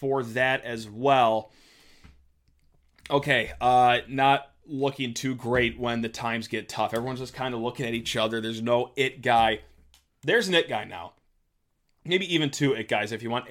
that as well. Okay, uh, not looking too great when the times get tough. Everyone's just kind of looking at each other. There's no it guy. There's an it guy now maybe even two it guys if you want